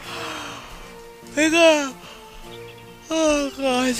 go. Oh god,